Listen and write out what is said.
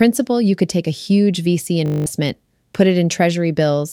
principle, you could take a huge VC investment, put it in treasury bills,